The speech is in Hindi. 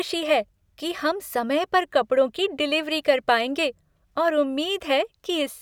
खुशी है कि हम समय पर कपड़ों की डिलीवरी कर पाएंगे और उम्मीद है कि इससे